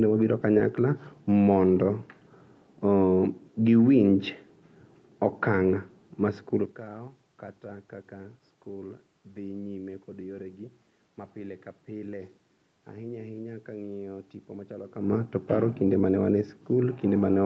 mabiro kanyakla mondo giwinj okang' ma skul kao kata kaka skul dhi nyime kod yoregi ma pile kapile. Ainya ainya kang'iyo tipo machalo kama to paro kinde mane wane skul, kinde mane